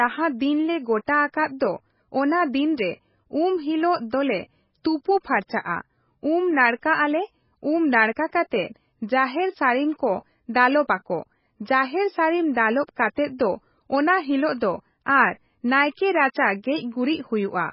ᱡᱟᱦᱟᱸ ᱫᱤᱱ ᱞᱮ ᱜᱚᱴᱟ ᱟᱠᱟᱫ ᱫᱚ ᱚᱱᱟ ᱫᱤᱱ ᱨᱮ ᱩᱢ ᱦᱤᱞᱚᱜ ᱫᱚᱞᱮ ᱛᱩᱯᱩ ᱯᱷᱟᱨᱪᱟᱜᱼᱟ, ᱩᱢ ᱱᱟᱲᱠᱟ ᱟᱞᱮ ᱩᱢ ᱱᱟᱲᱠᱟ ᱠᱟᱛᱮᱜ ᱡᱟᱦᱮᱨ ᱥᱟᱹᱲᱤᱢ ᱠᱚ ᱫᱟᱞᱚᱵ ᱟᱠᱚ ᱡᱟᱦᱮᱨ ᱥᱟᱹᱲᱤᱢ ᱫᱟᱞᱚᱵ ᱠᱟᱛᱮᱜ ᱫᱚ ᱚᱱᱟ ᱦᱤᱞᱚᱜ ᱫᱚ ᱟᱨᱚ ᱱᱟᱭᱠᱮ ᱨᱟᱪᱟ ᱜᱮᱡ ᱜᱩᱨᱤᱡᱽ ᱦᱩᱭᱩᱜᱼᱟ